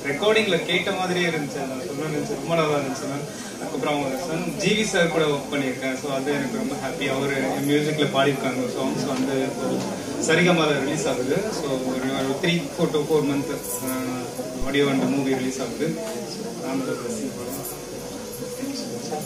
ரெக்கார்டிங்கில் கேட்ட மாதிரியே இருந்துச்சு அந்த சொல்ல நினச்சி ரொம்ப நல்லா இருந்துச்சு மேம் அதுக்கப்புறம் அவங்க சன் ஜிவி சார் கூட ஒர்க் பண்ணியிருக்கேன் ஸோ அது எனக்கு ரொம்ப ஹாப்பி அவர் மியூசிக்கில் பாடியிருக்காங்க சாங்ஸ் வந்து சரிகமாக ரிலீஸ் ஆகுது ஸோ ஒரு three four to four month audio and movie release ஆகுது நான்